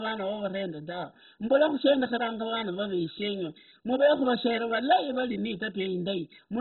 vana va varende valei, valii niitabia indai,